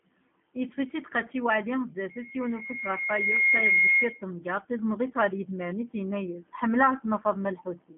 Yeṭṭef-itt-id Qasi waɛli zdat-s, yiwen ufus ɣef wayet, tayeḍ deffir n temgerḍt, iẓmeḍ-itt-id ar yidmaren-is, yenna-yas: Ḥemmleɣ-kem a Faḍma lḥusin.